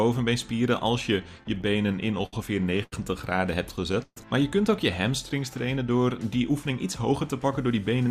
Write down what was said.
bovenbeenspieren als je je benen in ongeveer 90 graden hebt gezet. Maar je kunt ook je hamstrings trainen door die oefening iets hoger te pakken, door die benen